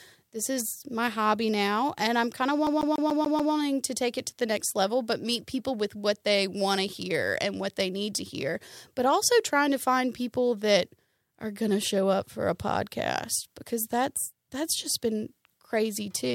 this is my hobby now and i'm kind of wanting to take it to the next level but meet people with what they want to hear and what they need to hear but also trying to find people that are going to show up for a podcast because that's that's just been crazy too